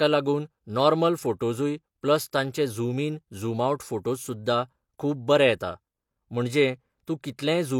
लागून नॉर्मल फोटोजूय प्लस तांचे zoom in zoom out photos सुद्धा खूब बरे येता म्हणजे तूं कितलेंय झूम